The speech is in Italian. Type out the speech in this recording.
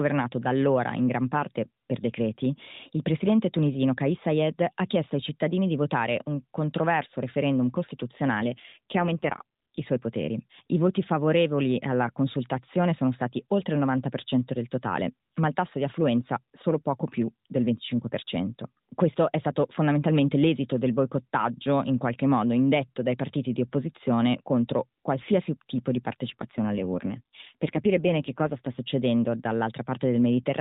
governato da allora in gran parte per decreti, il presidente tunisino Kais Sayed ha chiesto ai cittadini di votare un controverso referendum costituzionale che aumenterà i suoi poteri. I voti favorevoli alla consultazione sono stati oltre il 90% del totale, ma il tasso di affluenza solo poco più del 25%. Questo è stato fondamentalmente l'esito del boicottaggio, in qualche modo, indetto dai partiti di opposizione contro qualsiasi tipo di partecipazione alle urne. Per capire bene che cosa sta succedendo dall'altra parte del Mediterraneo,